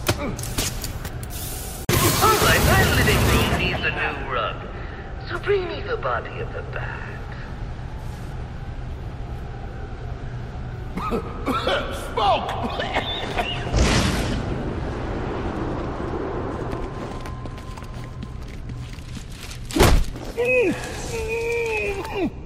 My living room needs a new rug, so bring me the body of the bat. Smoke!